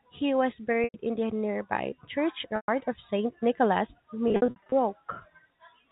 He was buried in the nearby churchyard of Saint Nicholas, Millbrook.